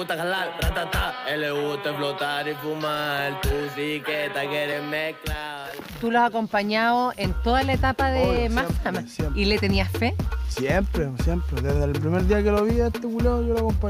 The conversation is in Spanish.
gusta jalar, ratata, él le gusta flotar y fumar, tú sí que te quieres mezclar. Tú lo has acompañado en toda la etapa de Más, y le tenías fe. Siempre, siempre. Desde el primer día que lo vi a este yo lo acompañó,